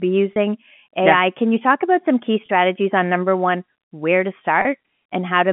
be using AI, yeah. can you talk about some key strategies on number 1 where to start and how to